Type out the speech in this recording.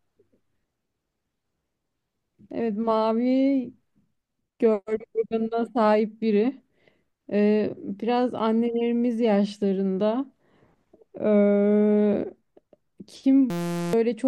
Evet mavi görme organına sahip biri. Ee, biraz annelerimiz yaşlarında. Kim böyle